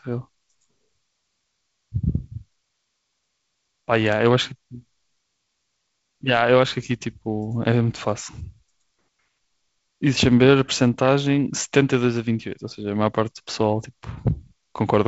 é real. Pá, yeah, eu acho que, yeah, eu acho que aqui tipo, é muito fácil. E deixa-me ver a percentagem 72 a 28, ou seja, a maior parte do pessoal tipo, concorda